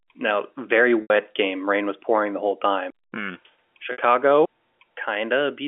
Now, very wet game. Rain was pouring the whole time. Mm. Chicago kind of beat